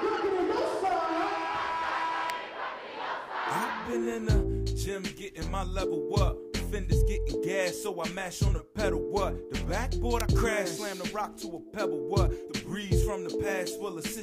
so I mash on the pedal, what? The backboard I crash, slam the rock to a pebble, what? The breeze from the past will assist